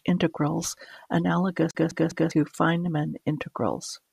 integrals analogous to Feynman integrals.